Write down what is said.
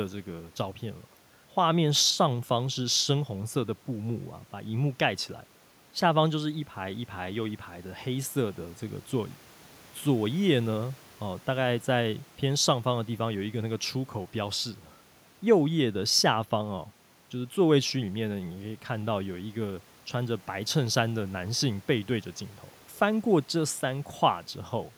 这个照片了。画面上方是深红色的布幕啊，把荧幕盖起来的。下方就是一排一排又一排的黑色的这个座椅。左页呢，哦，大概在偏上方的地方有一个那个出口标示。右页的下方哦，就是座位区里面呢，你可以看到有一个穿着白衬衫的男性背对着镜头。翻过这三跨之后，